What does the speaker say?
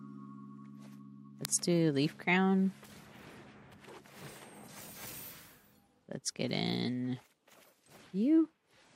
let's do Leaf Crown. Let's get in you.